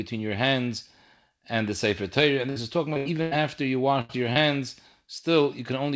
between your hands and the Sefer Torah. And this is talking about even after you washed your hands, still you can only